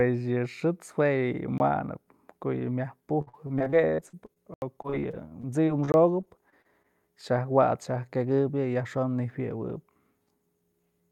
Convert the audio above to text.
Pues yë xët's jue yë wanëp ko'o yë mayj puj myak jët'sëp o ko'o yë t'siw xokëp xaj wat's xaj kekëb yë xajxon nëjuëbëb.